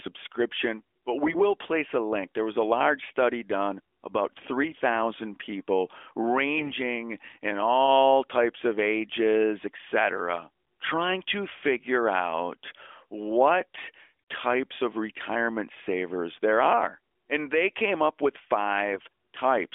subscription, but we will place a link. There was a large study done about 3,000 people ranging in all types of ages, etc., trying to figure out what types of retirement savers there are. And they came up with five types.